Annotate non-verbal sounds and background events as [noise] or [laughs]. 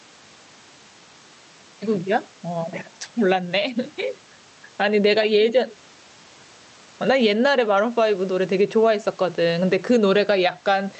미국이야? 어, 내가 좀 몰랐네. [laughs] 아니, 내가 예전, 어, 난 옛날에 마룬5 노래 되게 좋아했었거든. 근데 그 노래가 약간